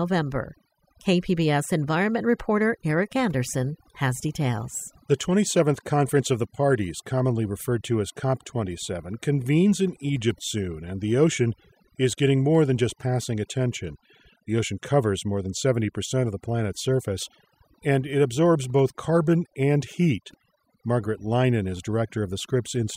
November. KPBS environment reporter Eric Anderson has details. The 27th Conference of the Parties, commonly referred to as COP27, convenes in Egypt soon, and the ocean is getting more than just passing attention. The ocean covers more than 70% of the planet's surface, and it absorbs both carbon and heat. Margaret Leinen is director of the Scripps